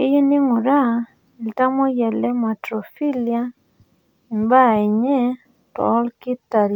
Keyieu neinguraa iltamoyia le maltophilia ebaare enye toolkitarini